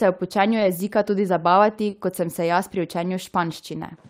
se ob učenju jezika tudi zabavati, kot sem se jaz pri učenju španščine!